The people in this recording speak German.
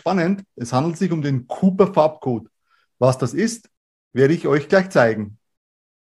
spannend. Es handelt sich um den Cooper Farbcode. Was das ist, werde ich euch gleich zeigen.